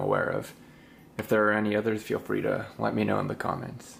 aware of. If there are any others, feel free to let me know in the comments.